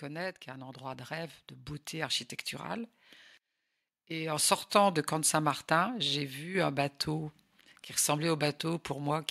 connaître, qui est un endroit de rêve, de beauté architecturale, et en sortant de de saint martin j'ai vu un bateau qui ressemblait au bateau, pour moi, qui